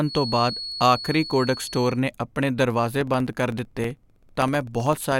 ਤੋਂ ਬਾਅਦ ਆਖ਼ਰੀ ਕੋਡਕ ਸਟੋਰ ਨੇ ਆਪਣੇ ਦਰਵਾਜ਼ੇ ਬੰਦ ਕਰ ਦਿੱਤੇ ਤਾਂ ਮੈਂ ਬਹੁਤ ਸਾਰੇ